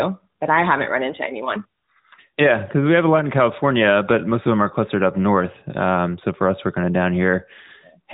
do, but I haven't run into anyone. Yeah, because we have a lot in California, but most of them are clustered up north. Um, so for us, we're kind of down here